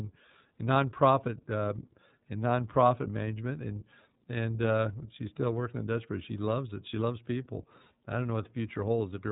in, in nonprofit. Uh, and nonprofit management, and and uh, she's still working in Dutch Bros. She loves it. She loves people. I don't know what the future holds. The